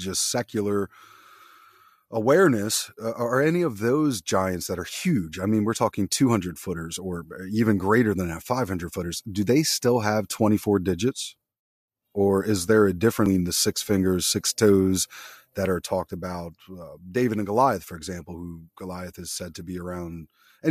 just secular awareness uh, are any of those giants that are huge i mean we're talking 200 footers or uh, even greater than that 500 footers do they still have 24 digits or is there a difference between the six fingers six toes that are talked about uh, david and goliath for example who goliath is said to be around